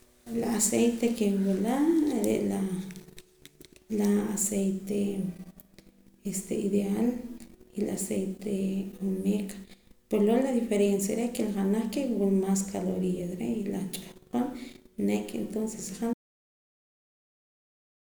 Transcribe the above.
La aceite ke wula re' la la aceite este ideal y la aceite olmeca pues loo' la diferencia reh ke la janaj wula maas calorías reh y la ch'ahqon nek' entonces si